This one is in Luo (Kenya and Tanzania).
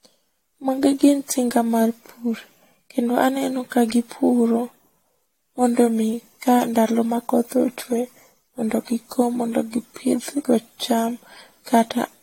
Magi gin tinga mar pur, kendo aneno ka gipuro mondo mi ka ndalo ma koth ochwe mondo gikom mondo gipidhgo cham kata